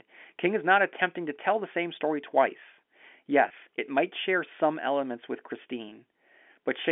King is not attempting to tell the same story twice. Yes, it might share some elements with Christine, but